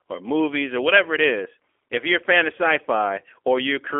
or movies or whatever it is. If you're a fan of sci fi or you're a